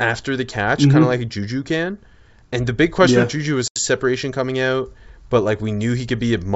after the catch, mm-hmm. kind of like a Juju can. And the big question yeah. with Juju was separation coming out, but like we knew he could be a